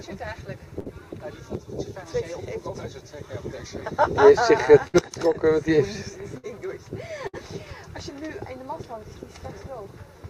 je het eigenlijk. Die heeft zich uh, teruggetrokken, want die heeft... Als je nu in de mat hangt, is die straks droog.